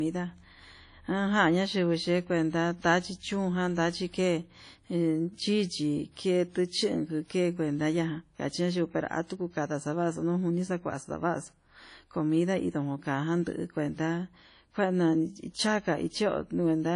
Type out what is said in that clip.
comida ja janña yingui ye kuenta ndatachi hún jan ndachi ke'e iin chichi ke tu chunku ke'e, kuenta ya'a kacheyu pero atuu kada xava xu uni xavaxu xavaxu comida induka nduku kuenta kanai chakai ndio kuenta